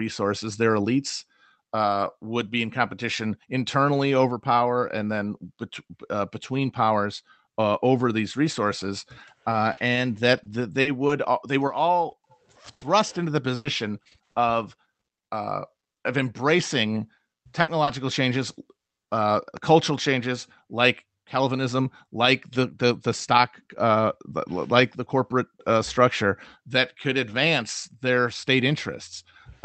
resources. Their elites uh, would be in competition internally over power and then bet- uh, between powers uh, over these resources, uh, and that, they would they were all thrust into the position of uh, of embracing technological changes, cultural changes like Calvinism, like the the, the stock, uh, like the corporate uh, structure that could advance their state interests.